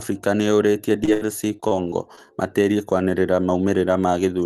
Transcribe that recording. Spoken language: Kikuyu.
Afrika nĩũrĩtie DR Congo matĩrie kwanĩrĩra maumĩrĩra ma gĩthurano